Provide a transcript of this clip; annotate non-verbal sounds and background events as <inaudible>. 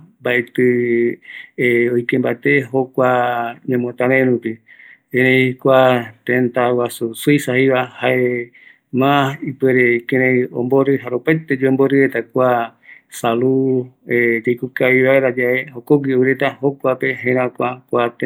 mbaeti <hesitation> oike mbate jokua ñemotarai rupi, erei kua tetaguasu Suiza jeiva, jae ma ipuere kirei ombori, jare opaete yomborireta kua salud <hesitation> yaikokavi vaera yae jokogui oureta, jokope kua jerakua